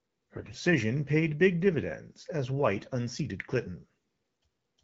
Her decision paid big dividends, as White unseated Clinton.